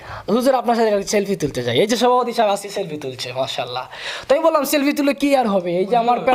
হুজুর আপনার সাথে সেলফি তুলতে চাই এই যে সভাপতি সাহেব আসছে সেলফি তুলছে মার্শাল্লাহ তো আমি বললাম সেলফি তুলে কি আর হবে এই যে আমার